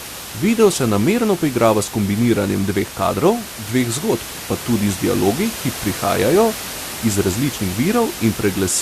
Video se namerno poigrava s kombiniranjem dveh kadrov, dveh zgodb, pa tudi z dialogi, ki prihajajo iz različnih virov in preglasijo